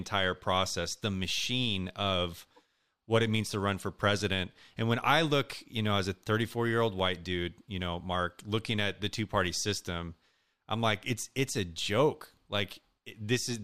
entire process, the machine of what it means to run for president. And when I look, you know, as a 34 year old white dude, you know, Mark, looking at the two party system, I'm like, it's, it's a joke. Like this is